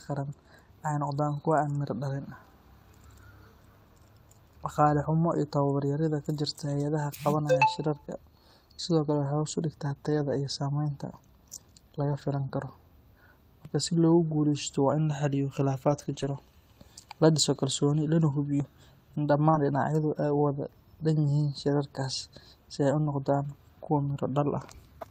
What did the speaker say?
inaay noqdaan kuwa hoos udiga sameenta, si aay unoqdaan kuwa mira dal.